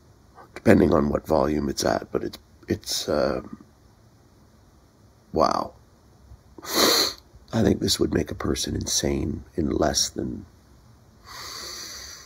depending on what volume it's at. But it's it's uh, wow. I think this would make a person insane in less than